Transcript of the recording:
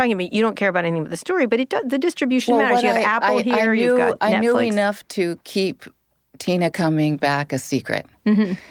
talking about, you don't care about anything but the story, but it does, the distribution well, matters. You have I, Apple I, here, I knew, you've got Netflix. I knew enough to keep Tina coming back a secret, mm-hmm.